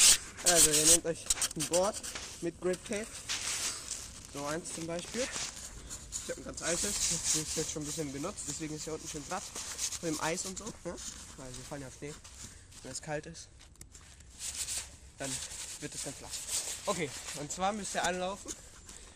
Also ihr nehmt euch ein Board mit Grip Tape. So eins zum Beispiel. Ich habe ein ganz altes, das ist jetzt schon ein bisschen benutzt, deswegen ist hier unten schön platt, Vor dem Eis und so. Ne? Weil wir fallen ja auf Schnee, wenn es kalt ist. Dann wird es ganz platt. Okay, und zwar müsst ihr anlaufen